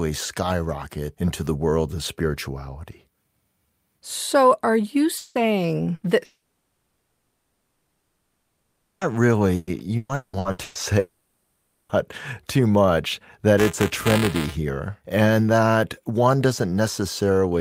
skyrocket into the world of spirituality. So, are you saying that Not really. You might want to say, not too much, that it's a trinity here and that one doesn't necessarily